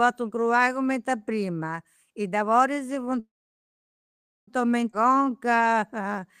potzu incrubai cumenti a prima, i doloris funt aumentaus, conca